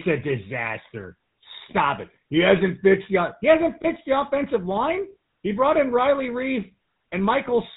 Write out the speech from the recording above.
a disaster. Stop it. He hasn't fixed the. He hasn't fixed the offensive line. He brought in Riley Reiff and Michael